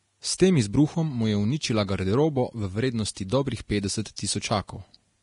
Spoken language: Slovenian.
S tem izbruhom mu je uničila garderobo v vrednosti dobrih petdeset tisočakov.